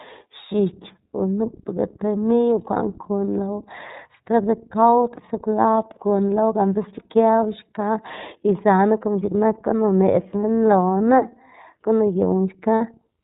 x̱ich o nupaga tomiy bukwaꞌn kuná lowa sti recaud, sti klab kuná lowa gan be sc̲h̲ikëwu xka izanu como x̱iꞌk nak guꞌn uneꞌdz minn loná, guꞌn uyowná xka,